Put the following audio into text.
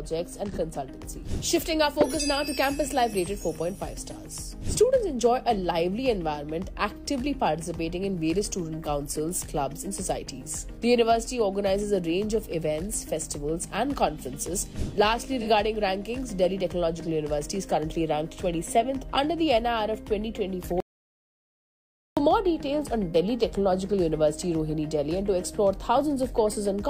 projects and consultancy. Shifting our focus now to campus life rated 4.5 stars. Students enjoy enjoy a lively environment, actively participating in various student councils, clubs, and societies. The university organizes a range of events, festivals, and conferences. Lastly, regarding rankings, Delhi Technological University is currently ranked 27th under the NIRF 2024 For more details on Delhi Technological University, Rohini Delhi, and to explore thousands of courses and